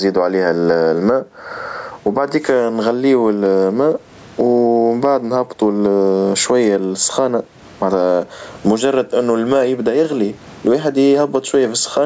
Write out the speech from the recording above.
نزيدو عليها الماء، وبعديكا نغليو الماء ومن بعد نهبطوا شوية السخانة معنتها مجرد إنو الماء يبدأ يغلي الواحد يهبط شوية فالسخانة،